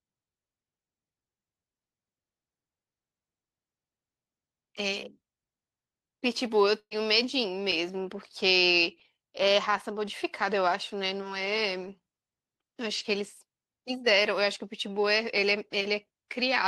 É, pitbull eu tenho medinho mesmo, porque é raça modificada, eu acho, né? Não é. Acho que eles fizeram. Eu acho que o pitbull é, ele é, ele é criado